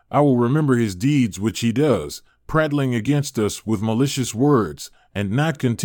I will remember his deeds which he does, prattling against us with malicious words, and not content